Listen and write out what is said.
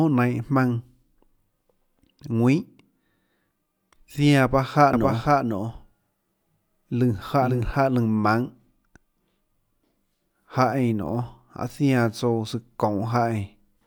tionhâ nainhå jmaønã ðuinhàzianã paâ jáhã nonê lùnã, lùnã jáhã lùnã maønhå jáhã eínã nonê zianã tsouã tsøã çuonhå jáhã eínã nonê tsøã eínã tionhâ nainhå jmaønã jáhã çuonã ñanã çouã tsùà janês nionê, juønè taã tiánã jáhã nionê tionhâ nainhå jmaønã ðuinhà zianã pahâ